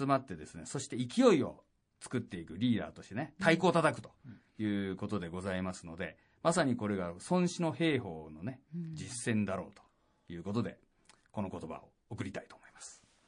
まってですねそして勢いを作っていくリーダーとしてね太鼓を叩くということでございますので、まさにこれが孫子の兵法のね実践だろうということで、この言葉を送りたいと思います。